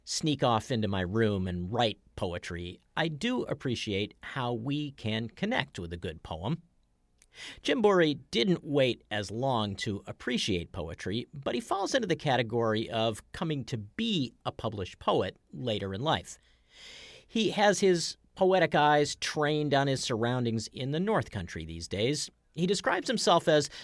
sneak off into my room and write poetry, I do appreciate how we can connect with a good poem. Jim Bourey didn't wait as long to appreciate poetry, but he falls into the category of coming to be a published poet later in life. He has his poetic eyes trained on his surroundings in the North Country these days. He describes himself as